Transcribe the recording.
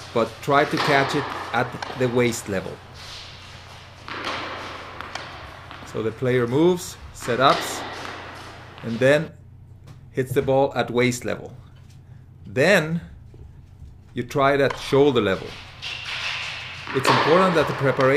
but try to catch it at the waist level. So the player moves, set ups, and then hits the ball at waist level. Then you try it at shoulder level. It's important that the preparation